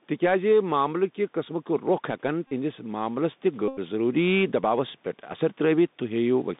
تِكیازِ معاملہٕ كہِ قٕسمٕكہِ روٚخ ہیكن تُہندِس معاملس تہِ غٲر ضروری دباوس پیٹھ اثر ترٚٲوِتھ ، تُہۍ ہییِو